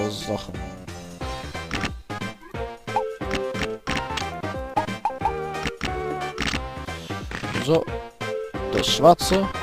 Sachen. So. Das Schwarze.